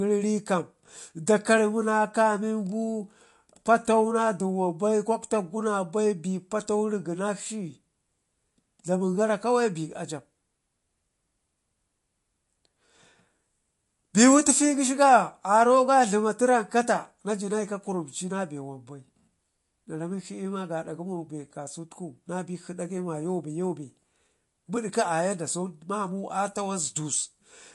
gəri ri kan dagarmina kamingu patau na dim wan bai kwaktaugu na bai patau riginakshi dlamin gara kawai be ajab, bewu tifi gheshiga aroga dlumatu renkata naji naka kurumci nabe wanbai naramikshi lma gaada gumo be kasutku nabikshi dagə ma yobe yobe budkə aya da sun mamua tawas dus